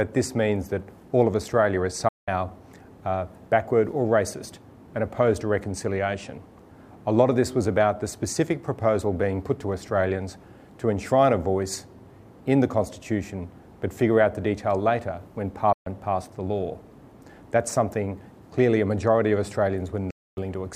that this means that all of Australia is somehow uh, backward or racist and opposed to reconciliation. A lot of this was about the specific proposal being put to Australians to enshrine a voice in the Constitution but figure out the detail later when Parliament passed the law. That's something clearly a majority of Australians were not willing to